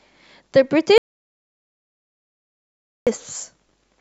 the British crisps